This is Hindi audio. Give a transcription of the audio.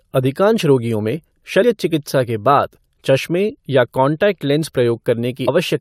अधिकांश रोगियों में शल्य चिकित्सा के बाद चश्मे या कॉन्टैक्ट लेंस प्रयोग करने की आवश्यकता